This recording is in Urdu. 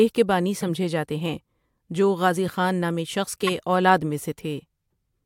کے بانی سمجھے جاتے ہیں جو غازی خان نامے شخص کے اولاد میں سے تھے